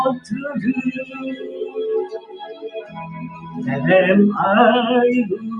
what to do. Am I